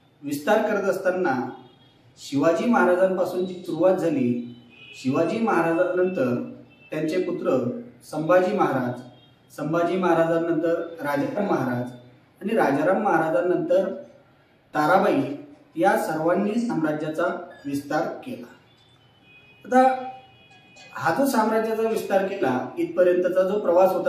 विस्तार करत असताना शिवाजी महाराजांपासून जी सुरुवात झाली शिवाजी महाराजांनंतर त्यांचे पुत्र संभाजी महाराज संभाजी महाराजांनंतर राजाराम महाराज आणि राजाराम महाराजांनंतर ताराबाई या सर्वांनी साम्राज्याचा विस्तार केला आता हा जो साम्राज्याचा विस्तार केला इथपर्यंतचा जो प्रवास होता